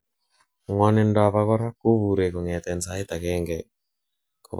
ngwonindo abakora koburei kongeten sait agengei